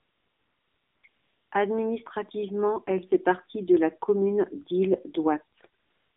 Administrativement, elle fait partie de la commune d'Île-d'Houat.